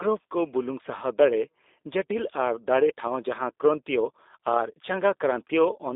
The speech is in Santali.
ᱠᱚ ᱵᱩᱞᱩᱝᱼ ᱥᱟᱦᱟᱣ ᱫᱟᱲᱮ, ᱡᱚᱴᱤᱞ ᱟᱨ ᱫᱟᱲᱮ ᱴᱷᱟᱣ ᱡᱟᱦᱟᱸ ᱠᱨᱟᱱᱛᱤᱭᱚ ᱟᱨ ᱪᱟᱸᱜᱟᱼᱠᱨᱟᱱᱛᱤᱭᱚ